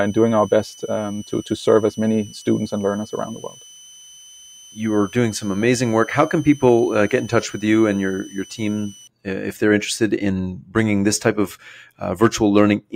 and doing our best um, to, to serve as many students and learners around the world you are doing some amazing work. How can people uh, get in touch with you and your your team uh, if they're interested in bringing this type of uh, virtual learning